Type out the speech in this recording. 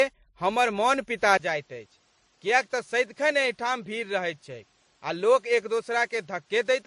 हमर मन पिता जाइत अछि किएक तँ सदिखन एहिठाम भीड़ रहैत छैक आ लोक एक दोसराकेँ धक्के दैत